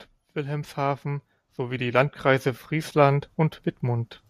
Wilhelmshaven sowie die Landkreise Friesland und Wittmund.